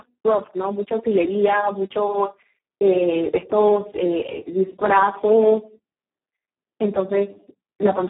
props, ¿no? Mucha utilería, muchos estos eh, disfraces. Entonces, la